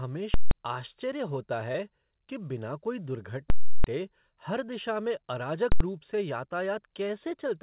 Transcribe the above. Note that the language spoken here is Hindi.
हमेशा आश्चर्य होता है कि बिना कोई दुर्घटना घटे, हर दिशा में अराजक रूप से यातायात कैसे चलता